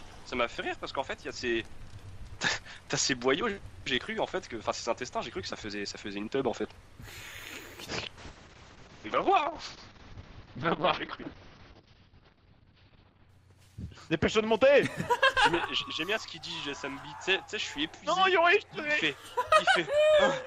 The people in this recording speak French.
Ça m'a fait rire parce qu'en fait, il y a ces... T'as ces boyaux, j'ai cru en fait que... Enfin, ces intestins, j'ai cru que ça faisait, ça faisait une tub en fait. Mais va voir hein Va voir J'ai cru. Dépêche-toi de monter J'aime bien ce qu'il dit, ça me tu sais, je suis épuisé. Non, Yori, je te Il